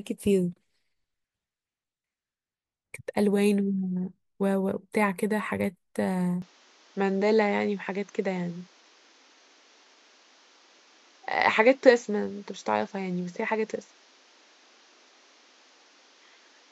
كتير الوان و... و... وبتاع كده حاجات آه، مانديلا يعني وحاجات كده يعني آه، حاجات رسم انت مش تعرفها يعني بس هي حاجات رسم